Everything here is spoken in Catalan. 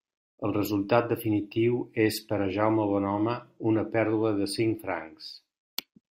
El resultat definitiu és per a Jaume Bonhome una pèrdua de cinc francs.